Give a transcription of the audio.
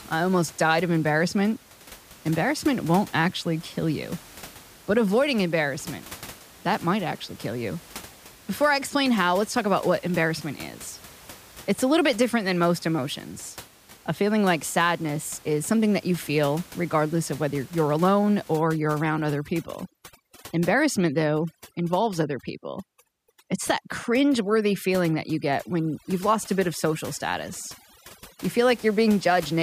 I almost died of embarrassment, embarrassment won't actually kill you. But avoiding embarrassment, that might actually kill you. Before I explain how, let's talk about what embarrassment is. It's a little bit different than most emotions. A feeling like sadness is something that you feel regardless of whether you're alone or you're around other people. Embarrassment, though, involves other people. It's that cringe-worthy feeling that you get when you've lost a bit of social status. You feel like you're being judged